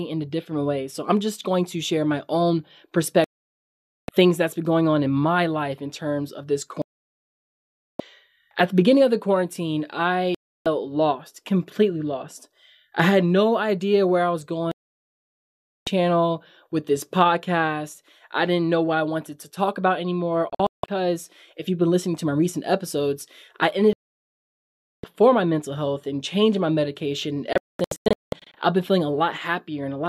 in a different way. So, I'm just going to share my own perspective things that's been going on in my life in terms of this quarantine. at the beginning of the quarantine, I felt lost, completely lost. I had no idea where I was going channel, with this podcast. I didn't know what I wanted to talk about anymore, all because if you've been listening to my recent episodes, I ended for my mental health and changing my medication. And ever since then, I've been feeling a lot happier and a